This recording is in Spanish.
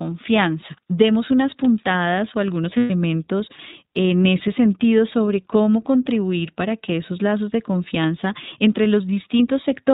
confianza. Demos unas puntadas o algunos elementos en ese sentido sobre cómo contribuir para que esos lazos de confianza entre los distintos sectores,